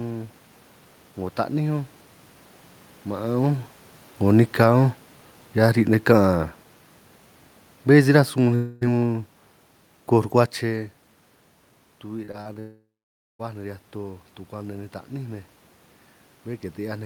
'ngo taní únj maan únj ´ngo nika únj hiaj ri' nej kaan, bé si ránj sun un koj rurkuache tui' raa baj nej riñan to tukuane nej ta'ní nej, bé ke ta 'hiaj nej